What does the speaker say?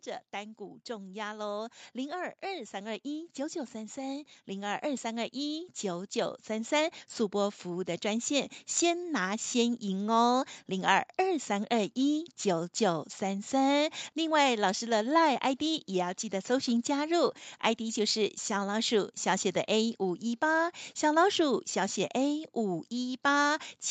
着单股重压喽，零二二三二一九九三三，零二二三二一九九三三，速播服务的专线，先拿先赢哦，零二二三二一九九三三。另外老师的赖 i d 也要记得搜寻加入，i d 就是小老鼠小写的 a 五一八，小老鼠小写 a 五一八，